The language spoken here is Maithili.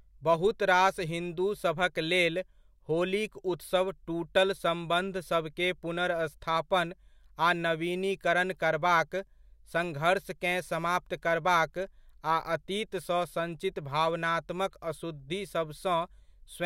बहुत रास हिन्दूसभकलेल, होलीक उत्सव टूटल सम्बन्धसभके पुनर्स्थापन आ नवीनीकरण करबाक, सङ्घर्षकेँ समाप्त करबाक आ अतीतसँ सञ्चित भावनात्मक अशुद्धिसभसँ